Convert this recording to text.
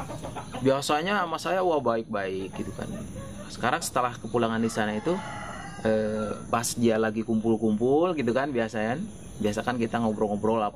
biasanya sama saya wah baik-baik gitu kan sekarang setelah kepulangan di sana itu eh, pas dia lagi kumpul-kumpul gitu kan biasanya biasa kan kita ngobrol-ngobrol